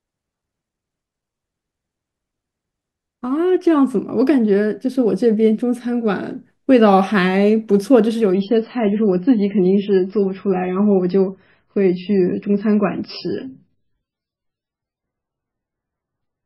啊，这样子嘛。我感觉就是我这边中餐馆味道还不错，就是有一些菜就是我自己肯定是做不出来，然后我就会去中餐馆吃。